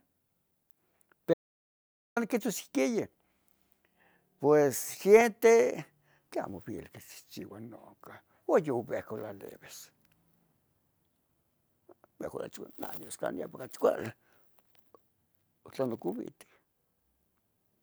para niquihtos ihquiyih, pues yente quih amo vili quichihchiva noncan o yoven tlalivis, mejor cachi vali, na Dios mejor cachi vali tlen mocovitin.